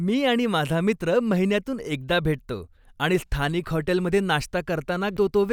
मी आणि माझा मित्र महिन्यातून एकदा भेटतो आणि स्थानिक हॉटेलमध्ये नाश्ता करताना तो